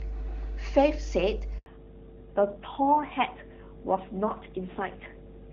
faith said the tall hat was not in sight